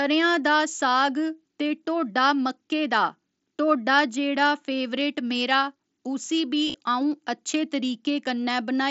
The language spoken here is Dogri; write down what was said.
स'रेआं दा साग ते ढोडा मक्के दा ढोडा जेह्ड़ा फेवरेट मेरा उसी बी अ'उं अच्छे तरीके कन्नै बनाई